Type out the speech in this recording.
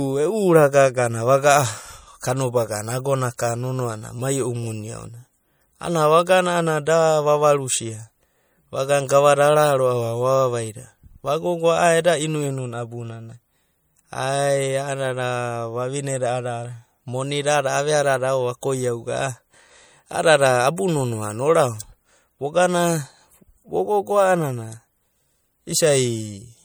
e’u unagagana vagana a’a kano bagana, agonaka nonoana mai e’u moni aonanai, anana vagana a’anana da vava rusia, vagana gavada ara roa’va a’adada vavavaia. Vago a’a eda inunu na abanana ai a’adada vavine da a’adada, moni da a’anana avea dadai va koi, ugu a’a dada abu nonoa na